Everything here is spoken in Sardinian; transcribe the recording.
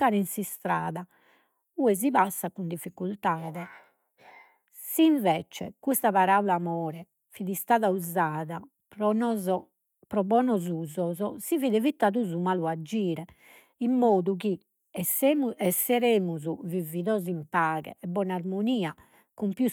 in s'istrada, ue si passat cun difficultade. Si invece custa paraula amore fit istada usada pro pro bonos usos si fit evitadu su malu agire in modu chi esseremus vividos in paghe e bona armonia cun pius